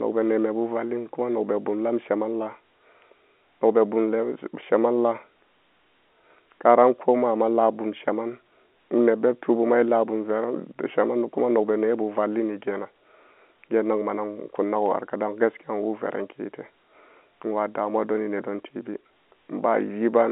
nogga ne me bu vallin ko nog be bum lam sheman laan nog be bum lam sheman laan karan komama laum memananni nebeb tubuma i laa bum sheman a kumarik be nebu valligeran genang ma nan nkunnago har ka daan gaskiya nwuk veran ke wariko nwa damuwa doni nedon tebe nba yiba